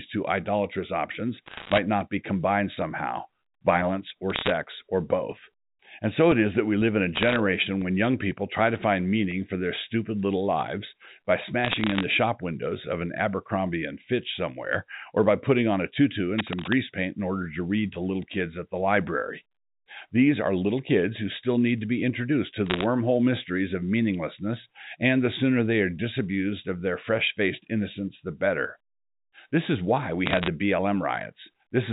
two idolatrous options might not be combined somehow violence or sex or both. And so it is that we live in a generation when young people try to find meaning for their stupid little lives by smashing in the shop windows of an Abercrombie and Fitch somewhere, or by putting on a tutu and some grease paint in order to read to little kids at the library. These are little kids who still need to be introduced to the wormhole mysteries of meaninglessness, and the sooner they are disabused of their fresh faced innocence, the better. This is why we had the BLM riots. This